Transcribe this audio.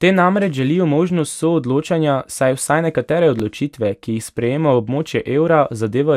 Te namreč želijo možnost soodločanja, saj vsaj nekatere odločitve, ki jih sprejema območje evra, zadevajo